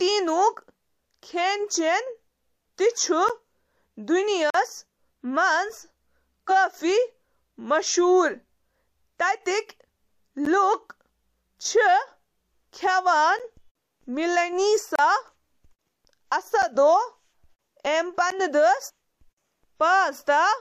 ہنٛد کھین چُھ ثقافتن ہنٛد امتزاج کس طورس پیٹھ بیان کرنہٕ یوان، ارجنٹینا کین مقأمی لوکن سۭتۍ یم ہمیتا، آلو، کاساوا، مرچ، ٹماٹر، پھلیاں تہٕ یربا میٹ ہیوین